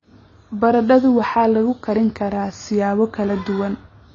Baradhadu waxay lagu kari karaa siyaabo kala duwan.